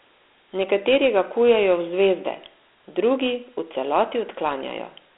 Nekateri ga kujejo v zvezde, drugi v celoti odklanjajo.